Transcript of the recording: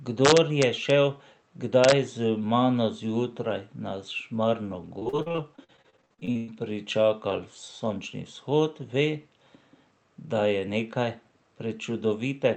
Kdor je šel kdaj z mano zjutraj na Šmarno goro in pričakal sončni vzhod, ve, da je nekaj prečudovitega.